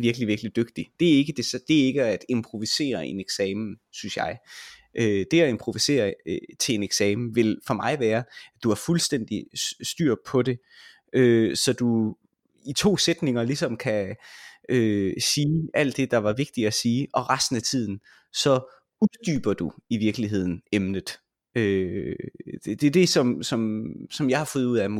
virkelig, virkelig dygtig. Det er ikke, det, det er ikke at improvisere en eksamen, synes jeg øh, det at improvisere øh, til en eksamen vil for mig være, at du har fuldstændig styr på det, øh, så du i to sætninger ligesom kan øh, sige alt det, der var vigtigt at sige, og resten af tiden, så uddyber du i virkeligheden emnet. Øh, det, det er det, som, som, som jeg har fået ud af